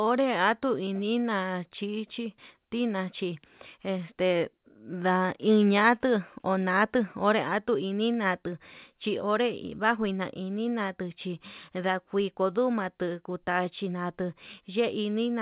Onré atuu inina chichi, vina chí este nda viñatuu onatu onre natuu ini natu, xhi onre huajuna ini natuu chí nadikoduma ndiko tachí natuu yee ini